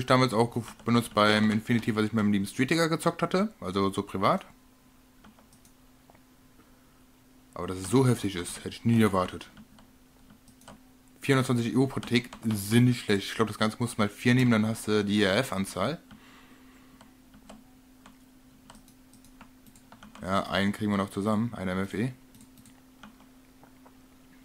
ich damals auch benutzt beim Infinity, was ich mit meinem lieben Street Digger gezockt hatte, also so privat. Aber dass es so heftig ist, hätte ich nie erwartet. 420 EU pro Tick sind nicht schlecht. Ich glaube, das Ganze muss mal 4 nehmen, dann hast du die ERF-Anzahl. Ja, einen kriegen wir noch zusammen, einen MFE.